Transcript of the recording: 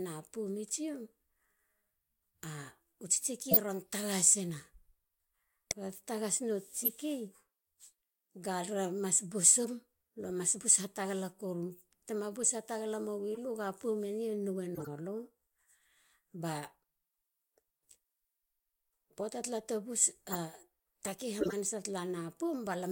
poum e tsiom. Hesitation. u tsiktsiki eron tagasina. poata te tagas nu tsiktsiki ga re mas busur. lue mas bus hatagala korum. te ma bus hatagala milu ga poum eni e nou e no lu. ba poata tala te takei hamanasa na poum. ba lam